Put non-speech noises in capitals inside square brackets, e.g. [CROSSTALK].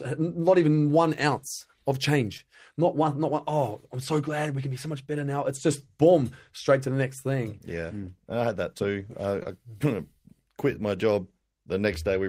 not even one ounce of change. Not one, not one, oh, I'm so glad we can be so much better now. It's just boom, straight to the next thing. Yeah. Mm. I had that too. I, I [CLEARS THROAT] quit my job. The next day we